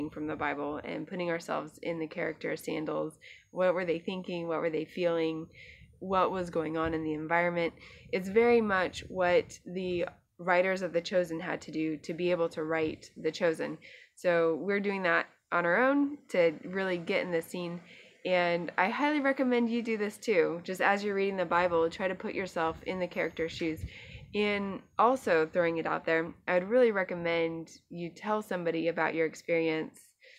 from the Bible and putting ourselves in the character sandals. What were they thinking? What were they feeling? What was going on in the environment? It's very much what the writers of The Chosen had to do to be able to write The Chosen. So we're doing that on our own to really get in the scene. And I highly recommend you do this too. Just as you're reading the Bible, try to put yourself in the character's shoes and also throwing it out there, I'd really recommend you tell somebody about your experience